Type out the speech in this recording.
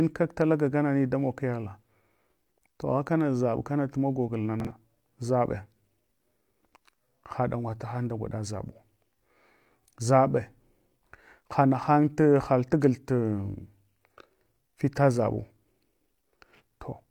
kag talaga ngana damog kehla. To agha kana ʒaɓ kana magogolnana zaɓe haɗanwa tahan nda gwaɗa zaɓu. zaɓe hanahan, hatagalk fita zabu. To